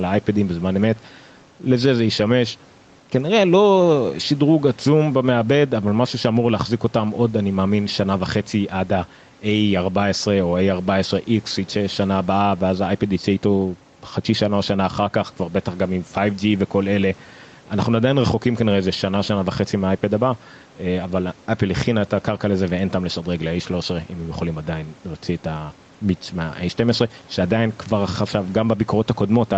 האייפדים בזמן אמת. לזה זה ישמש. כנראה לא שדרוג עצום במעבד, אבל משהו שאמור להחזיק אותם עוד, אני מאמין, שנה וחצי עד ה-A14 או A14X שיצא שנה הבאה, ואז ה האייפד יצא איתו חצי שנה או שנה אחר כך, כבר בטח גם עם 5G וכל אלה. אנחנו עדיין רחוקים כנראה איזה שנה, שנה וחצי מהאייפד הבא, אה, אבל אפל הכינה את הקרקע לזה ואין טעם לשדרג ל-A13 אם הם יכולים עדיין להוציא את ה... מה-i12 שעדיין כבר עכשיו גם בביקורות הקודמות